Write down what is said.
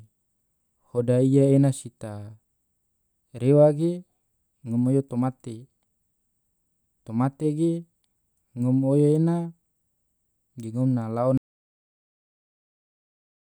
hoda iya ene sita rewa ge ngom oyo tomate, tomate ge ngom oyo ena ge ngom lao